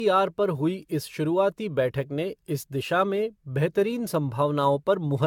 पर हुई इस शुरुआती बैठक ने इस दिशा में बेहतरीन संभावनाओं पर मुहर